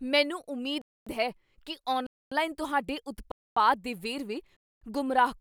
ਮੈਨੂੰ ਉਮੀਦ ਹੈ ਕੀ ਆਨਲਾਈਨ ਤੁਹਾਡੇ ਉਤਪਾਦ ਦੇ ਵੇਰਵੇ ਗੁੰਮਰਾਹਕੁੰਨ